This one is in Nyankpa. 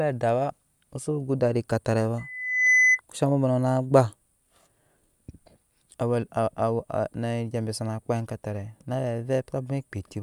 adaa ba bise go dadi ekatarai ba kku shaŋ aboŋ boŋ nɔɔ na gbaa awɛ ne egya be sana kpaa ekatanci na awe avep sa bwoma kpaa eti